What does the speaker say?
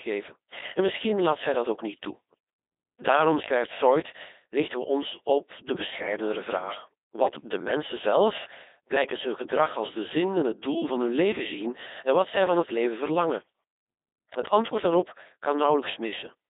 gegeven. En misschien laat zij dat ook niet toe. Daarom, schrijft Freud, richten we ons op de bescheidenere vraag. Wat de mensen zelf, blijkens hun gedrag als de zin en het doel van hun leven zien en wat zij van het leven verlangen. Het antwoord daarop kan nauwelijks missen.